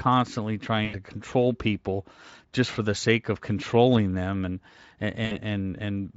constantly trying to control people just for the sake of controlling them and and and, and